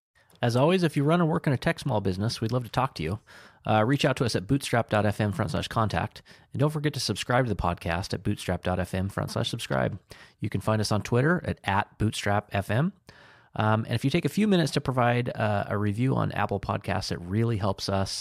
As always, if you run or work in a tech small business, we'd love to talk to you. Uh, reach out to us at bootstrap.fm front slash contact. And don't forget to subscribe to the podcast at bootstrap.fm front slash subscribe. You can find us on Twitter at, at bootstrapfm. Um, and if you take a few minutes to provide uh, a review on Apple Podcasts, it really helps us